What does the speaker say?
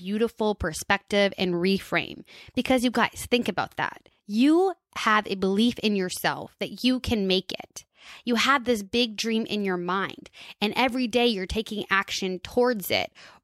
beautiful perspective and reframe because you guys think about that you have a belief in yourself that you can make it. You have this big dream in your mind, and every day you're taking action towards it,